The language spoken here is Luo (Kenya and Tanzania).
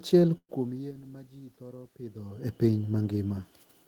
achiel kuom yien ma ji thoro pidho e piny mangima.